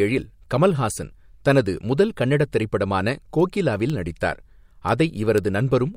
ஏழில் கமல்ஹாசன் தனது முதல் கன்னடத் திரைப்படமான கோகிலாவில் நடித்தார், அதை இவரது நண்பரும்